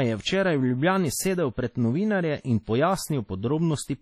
je včeraj v Ljubljani sedel pred novinarje in pojasnil podrobnosti